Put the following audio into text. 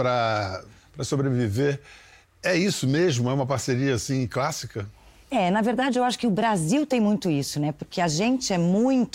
para sobreviver. É isso mesmo? É uma parceria assim clássica? É, na verdade, eu acho que o Brasil tem muito isso, né? Porque a gente é muito